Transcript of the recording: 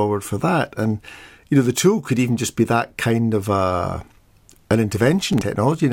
forward for that. And, you know, the tool could even just be that kind of a, uh, an intervention technology